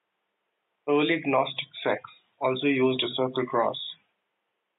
Early Gnostic sects also used a circle cross.